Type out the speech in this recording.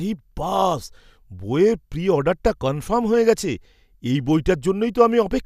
আরিব্বাস! বইয়ের প্রি অর্ডারটা কনফার্ম হয়ে গেছে! এই বইটার জন্যই তো আমি অপেক্ষা